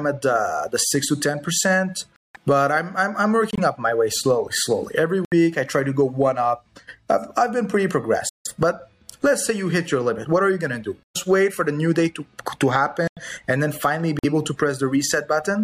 at the, uh, the six to ten percent, but I'm, I'm I'm working up my way slowly, slowly. Every week, I try to go one up. I've, I've been pretty progressive, but let's say you hit your limit. What are you gonna do? Just wait for the new day to to happen, and then finally be able to press the reset button.